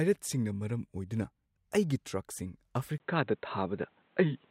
ꯄꯥꯏꯔꯦꯠꯁꯤꯡꯅ ꯃꯔꯝ ꯑꯣꯏꯗꯨꯅ ꯑꯩꯒꯤ ꯇ꯭ꯔꯛꯁꯤꯡ ꯑꯐ꯭ꯔꯤꯀꯥꯗ ꯊꯥꯕꯗ ꯑꯩ